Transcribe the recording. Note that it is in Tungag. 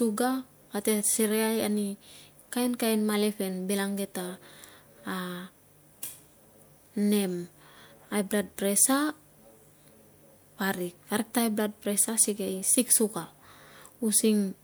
sugar kate sereiai ani kainkain malepen bilange ta a nem high blood pressure parik parik ta high blood pressure gei sick sugar using.